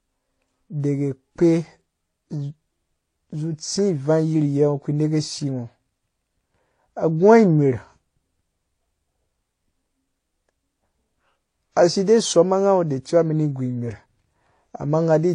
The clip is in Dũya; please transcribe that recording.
dagee kpe zu tsi vangise ku neke si a guwa imer asie somangha ngho da zewa mu ni gu mer amma ngha da